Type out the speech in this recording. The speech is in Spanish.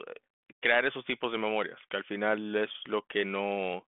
crear esos tipos de memorias, que al final es lo que no,